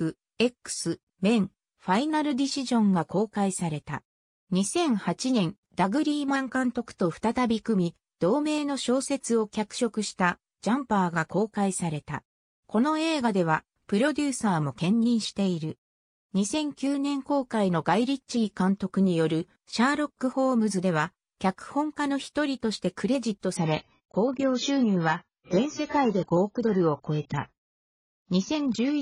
X、メン、ファイナルディシジョンが公開された。2008年、ダグリーマン監督と再び組み、同名の小説を脚色したジャンパーが公開された。この映画ではプロデューサーも兼任している。2009年公開のガイ・リッチー監督によるシャーロック・ホームズでは、脚本家の一人としてクレジットされ、興行収入は全世界で5億ドルを超えた。2011